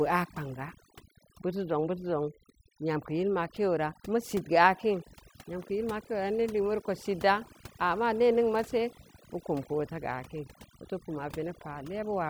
aa kpang ga. Buteu zong, bu teu zong. Nyam keu yil ma’kee oora, mu sit keu aakun, nyam keu yi ma’ke ara neng ligeu mureu ko sitda, aa maa nee ningn ma see, bu kum geu oota ga aakin, buteu kuma veneb pa te’bu